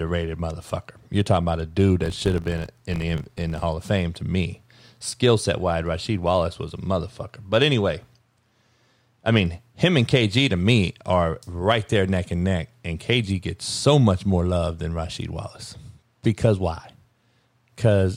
underrated motherfucker. You're talking about a dude that should have been in the in the Hall of Fame to me. Skill set wide. Rasheed Wallace was a motherfucker. But anyway, I mean, him and KG to me are right there neck and neck, and KG gets so much more love than Rasheed Wallace. Because why? Because